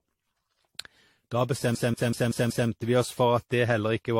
Da bestemte vi oss for at det heller ikke